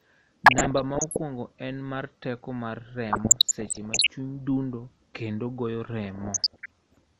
Namba ma okwongo en mar teko mar remo seche ma chuny dundo kendo goyo remo